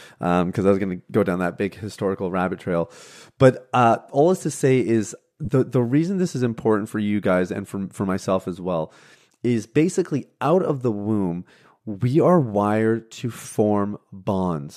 because um, I was going to go down that big historical rabbit trail. But uh, all is to say is the the reason this is important for you guys and for for myself as well is basically out of the womb we are wired to form bonds.